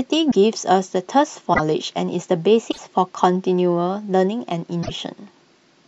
gives us the thirst for knowledge and is the basis for continual learning and innovation